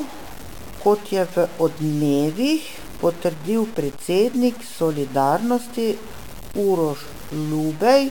kot je v Odmevih potrdil predsednik Solidarnosti Uroš Lubej,